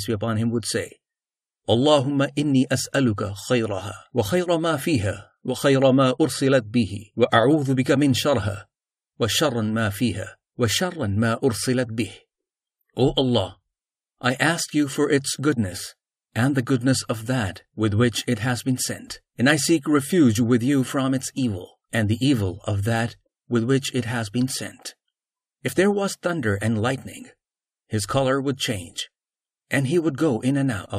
be upon him, would say, اللهم إني أسألك خيرها وخير ما فيها وخير ما أرسلت bika min sharha wa شرها ma fiha wa وشر ma ursilat bihi.'" O Allah, I ask you for its goodness and the goodness of that with which it has been sent, and I seek refuge with you from its evil and the evil of that with which it has been sent. If there was thunder and lightning, his color would change, and he would go in and out of